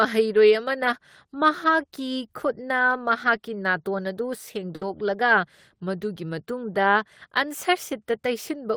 ꯃꯍꯩꯔꯣꯏ ꯑꯃꯅ ꯃꯍꯥꯛꯀꯤ ꯈꯨꯠꯅ ꯃꯍꯥꯛꯀꯤ ꯅꯥꯇꯣꯟ ꯑꯗꯨ ꯁꯦꯡꯗꯣꯛꯂꯒ ꯃꯗꯨꯒꯤ ꯃꯇꯨꯡꯗ ꯑꯟꯁꯔ ꯁꯤꯠꯇ ꯇꯩꯁꯤꯟꯕ